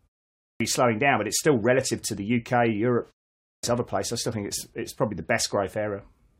be slowing down, but it's still relative to the UK, Europe, other places. I still think it's it's probably the best growth area.